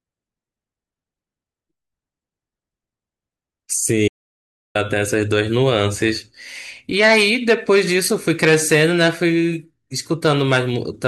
Sim, ela tem essas duas nuances. E aí, depois disso, eu fui crescendo, né? Fui escutando mais mu-